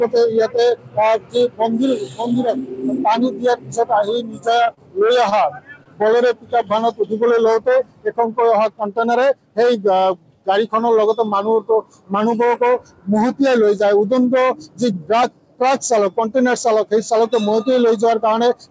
ভাগতে ইয়াতে যি মন্দিৰ মন্দিৰত পানী দিয়াৰ পিছত আহি নিজা লৈ অহা বলেৰে পিকআপ ভানত উঠিবলৈ লওঁতে এখনকৈ অহা কণ্টেইনাৰে সেই গাড়িখনৰ লগতে মানুহটো মানুহবোৰকো মহতিয়াই লৈ যায় উদন্ত যি ড্ৰাগ ট্ৰাক চালক কণ্টেইনাৰ চালক সেই চালকে মহতিয়াই লৈ যোৱাৰ কাৰণে